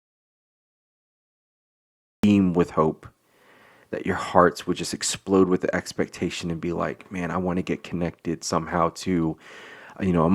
beam with hope that your hearts would just explode with the expectation and be like man i want to get connected somehow to you know a